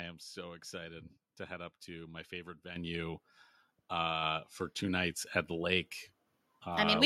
am so excited to head up to my favorite venue uh, for two nights at the lake I mean, uh,